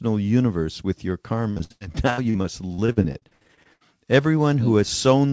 universe with your karmas, and now you must live in it. Everyone who mm. has sown